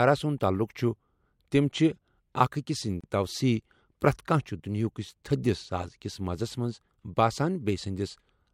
سُنٛد تعلق چھُ ، تِم چھِ اکھ أکِس سٕنٛدۍ توسیٖع، پرٛٮ۪تھ کانٛہہ چھُ دُنیہکِس تھٔدِس ساز کِس مزس منٛز باسان بیِٚیِہ سٕنٛدِس